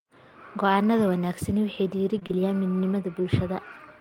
Go’aannada wanaagsani waxay dhiirigeliyaan midnimada bulshada.